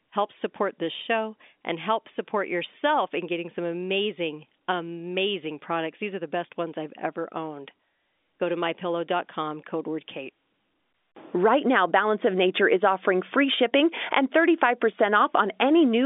help support this show, and help support yourself in getting some amazing, amazing products. These are the best ones I've ever owned. Go to mypillow.com, code word Kate. Right now, Balance of Nature is offering free shipping and 35% off on any new